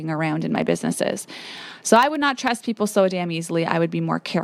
around in my businesses. So I would not trust people so damn easily. I would be more